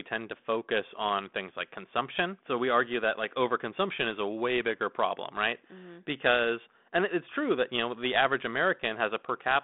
tend to focus on things like consumption. So we argue that like overconsumption is a way bigger problem, right? Mm-hmm. Because and it's true that you know the average American has a per capita